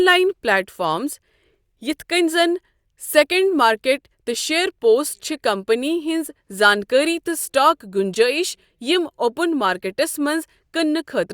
line platforms, یِتھ کٔنۍ زَن سیکنڈ مارکیٹ تہٕ شیئر پوسٹ چھِ کمپنی ہنٛز زانٛکٲری تہٕ سِٹاک گُنٛجٲیِش یِم اوپن مارکیٹَس منٛز کٕنٕنہٕ خٲطرٕ